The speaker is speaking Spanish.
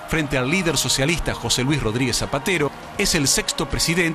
frente al líder socialista José Luis Rodríguez Zapatero, es el sexto presidente